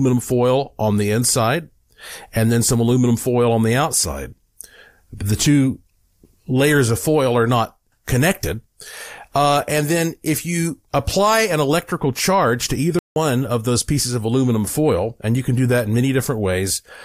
foil on the inside and then some aluminum foil on the outside. The two layers of foil are not connected. Uh, and then if you apply an electrical charge to either one of those pieces of aluminum foil, and you can do that in many different ways,